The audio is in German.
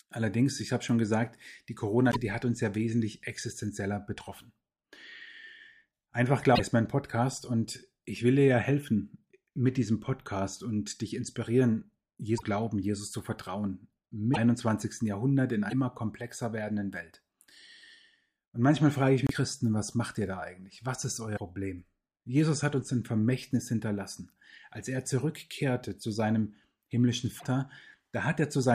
Allerdings, ich habe schon gesagt, die Corona-Krise, die hat uns ja wesentlich existenzieller betroffen. Einfach glauben heißt mein Podcast und ich will dir ja helfen mit diesem Podcast und dich inspirieren, Jesus glauben, Jesus zu vertrauen, mitten 21. Jahrhundert in immer komplexer werdenden Welt. Und manchmal frage ich Christen, was macht ihr da eigentlich? Was ist euer Problem? Jesus hat uns ein Vermächtnis hinterlassen. Als er zurückkehrte zu seinem himmlischen Vater, da hat er zu